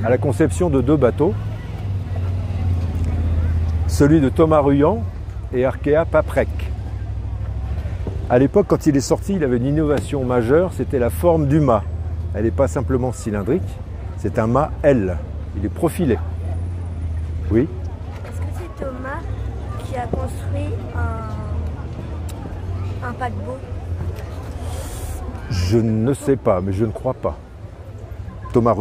à la conception de deux bateaux, celui de Thomas Ruyan et Arkea Paprec. À l'époque, quand il est sorti, il avait une innovation majeure, c'était la forme du mât elle n'est pas simplement cylindrique, c'est un mât L. Il est profilé. Oui Est-ce que c'est Thomas qui a construit un, paquebot Je ne sais pas, mais je ne crois pas. Thomas